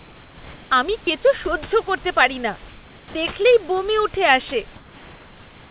আমি কেঁচো সহ্য করতে পারি না, দেখলেই বমি উঠে আসে!